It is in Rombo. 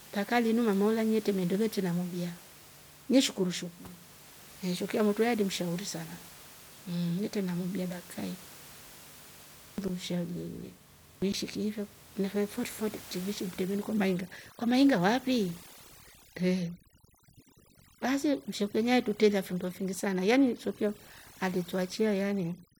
mpaka linu mama ulya netre maendeleo etre na mobia neshukuru shekuyo na shekuyo amotru naeli mshauri sana mmm netre na mobia dakikayi ndo ushauri weni foti foti tikirishi temediko mainga kwa wapii? Basi shekuyo avetruteelia finndo fingi sana yan i shekuyo alituachia yan.